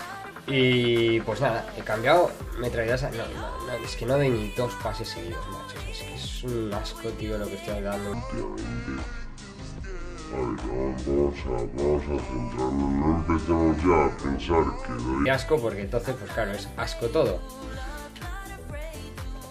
Y pues nada, he cambiado, me traerás No, no, no, es que no doy ni dos pases seguidos, macho. Es que es un asco, tío, lo que estoy dando últimamente. A ver, vamos a, vamos a centrarnos. No empecemos ya a pensar que doy asco, porque entonces, pues claro, es asco todo.